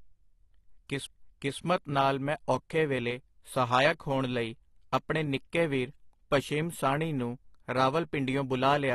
ਕਿਸਮਤ ਨਾਲ ਮੈਂ ਔਖੇ ਵੇਲੇ ਸਹਾਇਕ ਹੋਣ ਲਈ, ਆਪਣੇ ਨਿੱਕੇ ਵੀਰ ਭਸ਼ਿਮ ਸਾਹਣੀ ਨੂੰ ਰਾਵਲਪਿੰਡੀਓਂ ਬੁਲਾ ਲਿਆ